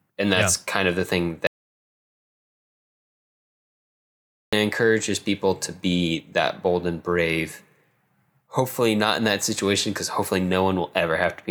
and that's yeah. kind of the thing that it encourages people to be that bold and brave. Hopefully not in that situation because hopefully no one will ever have to be